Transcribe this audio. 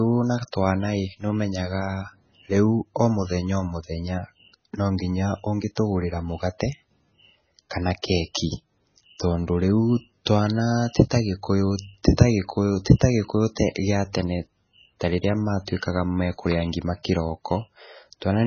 wĩna twana ĩ nĩũmenyaga o mũthenya o mũthenya nonginya ũngĩtũgũrĩre mũgate kana keki, tondũ rĩũ twana tĩ ta gĩkũyũ, tĩ ta gĩkũyũ, tĩ ta gĩkũyũ gĩa tene tarĩrĩa matuĩkaga mekũrĩa ngima kĩroko, twana